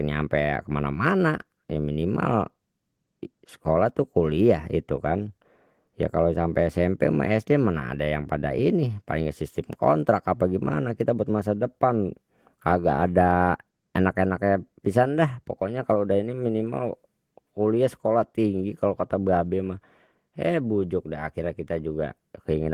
nyampe kemana mana ya minimal sekolah tuh kuliah itu kan ya kalau sampai SMP ama SD mana ada yang pada ini paling sistim kontrak apa gimana kita buat masa depan kagak ada enak enaknye pisan deh pokoknya kalau udah ini minimal kuliah sekolah tinggi kalau kata babeh mah eh bujuk deh akhirnya kita juga keinginan